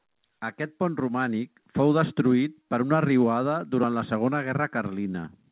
Aquest pont romànic fou destruït per una riuada durant la segona guerra carlina.